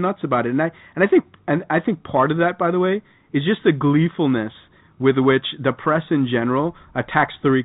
nuts about it, and I and I think and I think part of that, by the way, is just the gleefulness with which the press in general attacks three